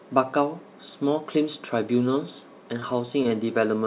Bakau Small Claims Tribunals and Housing and Development Board